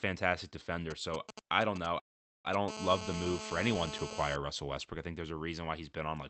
fantastic defender, so I don't know. I don't love the move for anyone to acquire Russell Westbrook. I think there's a reason why he's been on like